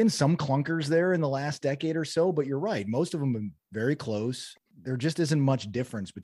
been some clunkers there in the last decade or so, but you're right. Most of them very close. There just isn't much difference